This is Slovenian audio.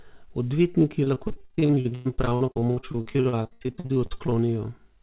Odvetniki lahko tem ljudem pravno pomoč v okviru akcije tudi odklonijo.